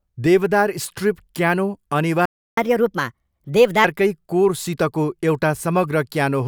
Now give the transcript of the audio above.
देवदार strip canoe अनिवार्य रूपमा देवदारकै कोरसितको एउटा समग्र क्यानो